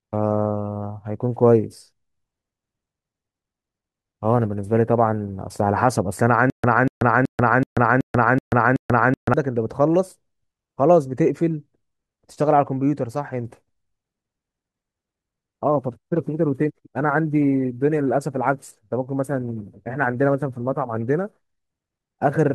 آه هيكون كويس اه انا بالنسبه لي طبعا اصل على حسب اصل انا عندي عندك انت بتخلص خلاص بتقفل تشتغل على الكمبيوتر صح انت اه فبتشتغل على الكمبيوتر وتقفل انا عندي الدنيا للاسف العكس انت ممكن مثلا احنا عندنا مثلا في المطعم عندنا اخر